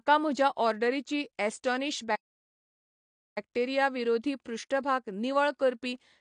म्हज्या ऑर्डरीची astonish bacteria विरोधी पृष्ठभाग निवळ करपी